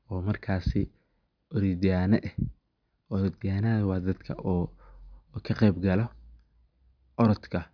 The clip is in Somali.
oo markasi orotyahana aah , wa dadka ka Qeebkalah oratka